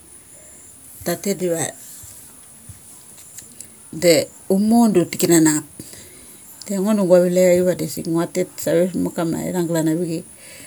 tatet diva de umo dout tik kanana ngeth. Da ngo da gu valek achi vadi asik ngua tet save sama kama, ma ithang glan avi chai